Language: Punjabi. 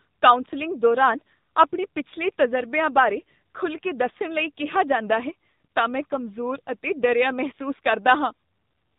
ਕੌਂਸਲਿੰਗ ਦੌਰਾਨ ਆਪਣੇ ਪਿਛਲੇ ਤਜ਼ਰਬਿਆਂ ਬਾਰੇ ਖੁੱਲ੍ਹ ਕੇ ਦੱਸਣ ਲਈ ਕਿਹਾ ਜਾਂਦਾ ਹੈ ਤਾਂ ਮੈਂ ਕਮਜ਼ੋਰ ਅਤੇ ਡਰਿਆ ਮਹਿਸੂਸ ਕਰਦਾ ਹਾਂ।